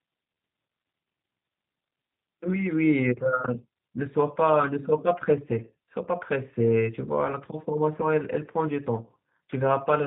Oui, oui, ne sois pas, ne sois pas pressé, sois pas pressé, tu vois, la transformation, elle, elle prend du temps. Tu verras pas le